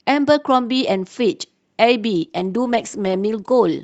Abercrombie and Fitch Aibi and Dumex Mamil Gold